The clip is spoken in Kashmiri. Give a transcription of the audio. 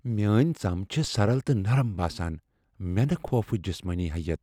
میٲنۍ ژم چھِ سرَل تہٕ نرم باسان ، مینہِ خوفٕچ جِسمٲنی حییت ۔